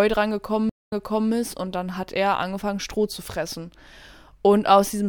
Heu drangekommen ist und dann hat er angefangen, Stroh zu fressen. Und aus diesem